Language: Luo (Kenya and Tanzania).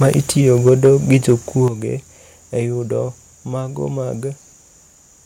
ma itiyogodo gi jokuoge e yudo mago mag